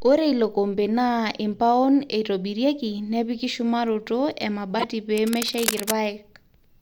ore ilo kombe naa impaon eitobirrieki nepiki shumaroto emabati pee meshaiki irpaek